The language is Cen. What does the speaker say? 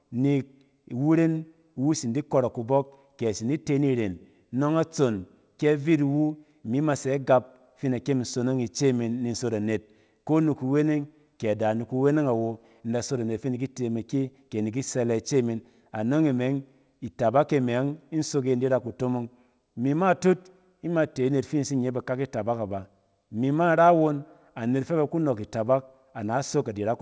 Nek iwu ren iwu tsin di kↄrↄk kubↄk kɛ atsin di te ni ren nↄng atsom, kɛ vit iwu, imi mi sɛ agap fi in da kyem in sonong ice min ni in sot anet ko ni kuweneng kɛ da ni kuweneng awo in da sot a net fi in di ki temake kɛ ini di ki sɛlɛ ice min. Anↄng e me ↄng, itabak e me ↄng in sok iye in di ra kutomong. Imi ma atut ima te anet fi in tsin nye bakak itabak aba. Imi ma in ra awon, anet fɛ b aka nↄk itabak ana sok adi ra